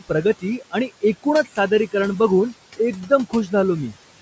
प्रगती आणि एकूणच सादरीकरण बघून एकदम खुश झालो मी.